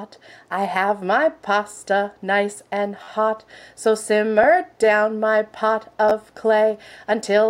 pot. I have my pasta nice and hot. So simmer down my pot of clay until